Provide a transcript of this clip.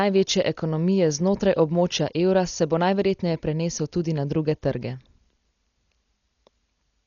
največje ekonomije znotraj območja evra se bo najverjetneje prenesel tudi na druge trge.